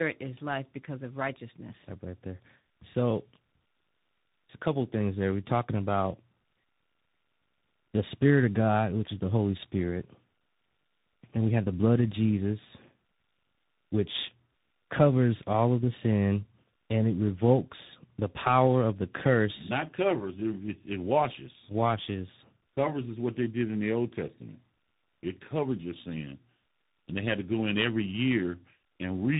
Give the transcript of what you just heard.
is life because of righteousness. Stop right there. So, it's a couple things there. We're talking about the Spirit of God, which is the Holy Spirit, and we have the blood of Jesus, which covers all of the sin and it revokes the power of the curse. Not covers, it, it, it washes. Washes. Covers is what they did in the Old Testament. It covered your sin. And they had to go in every year and